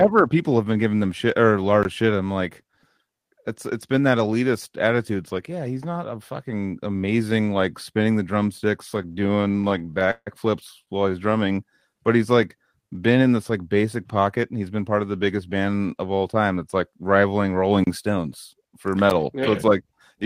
Forever people have been giving them shit or large shit. I'm like, it's it's been that elitist attitude. It's like, yeah, he's not a fucking amazing like spinning the drumsticks, like doing like backflips while he's drumming, but he's like been in this like basic pocket and he's been part of the biggest band of all time. It's like rivaling Rolling Stones for metal. Yeah. So it's like you